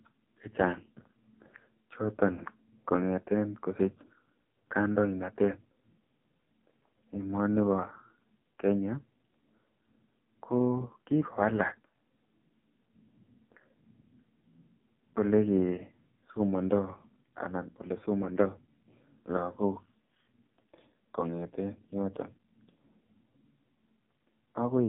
chechang choton kongeten kosich kandoinatet emonibo Kenya ko kikowalak olegee somondo anan ole somondo logok kongeten yoton agoi